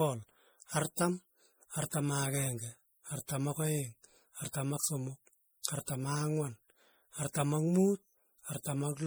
artam, artam akeng'e, artam ak aeng', artam ak somok, artam ak ang'wan, artam ak muut, artam ak